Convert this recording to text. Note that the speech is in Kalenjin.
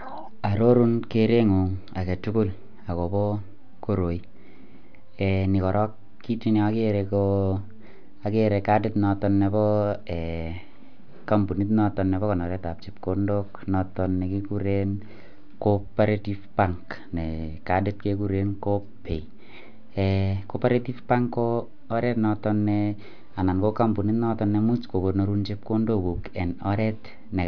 Arorun kerenyun akobo koroi en yu korong ko kit ne agere en yu kiagere kadit noton nebo. Kampunit noton nebo ko oret ab chepkondok noton nekikuren cooperative bank en cadi kekuren coopay cooperative bank ko oretnoton ne Nebo kambunit noton neimuche konyorun chepkondok en oret